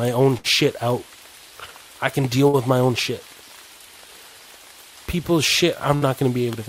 own shit out. I can deal with my own shit people's shit I'm not going to be able to